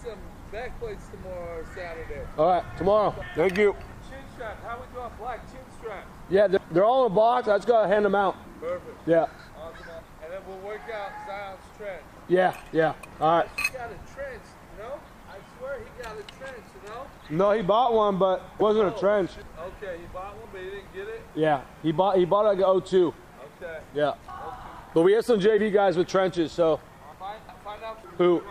some back plates tomorrow or Saturday. All right, tomorrow. Thank you. Chin strap. How we doing? Black chin straps. Yeah, they're, they're all in a box. I just gotta hand them out. Perfect. Yeah we'll work out Zion's trench. Yeah, yeah. All right. He got a trench, you know? I swear he got a trench, you know? No, he bought one, but wasn't oh. a trench. Okay, he bought one, but he didn't get it? Yeah, he bought he bought like an 02. Okay. Yeah. Okay. But we have some JV guys with trenches, so. Find, find out who.